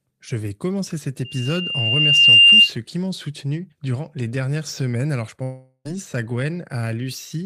Je vais commencer cet épisode en remerciant tous ceux qui m'ont soutenu durant les dernières semaines. Alors je pense Brice, à Gwen, à Lucie,